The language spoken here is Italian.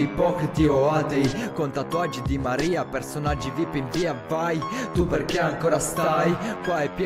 ipocriti o atei Con tatuaggi di Maria, personaggi VIP in via vai Tu perché ancora stai? Qua è pieno